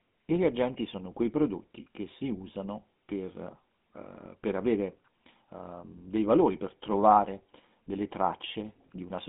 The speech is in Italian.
I reagenti sono quei prodotti che si usano per, eh, per avere eh, dei valori, per trovare delle tracce di una